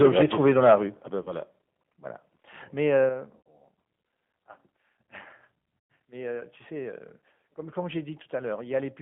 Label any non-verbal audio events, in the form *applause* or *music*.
objets trouvés dans la rue. Ah ben voilà. Voilà. Mais, euh, *laughs* ah. Mais euh, tu sais comme, comme j'ai dit tout à l'heure, il y a les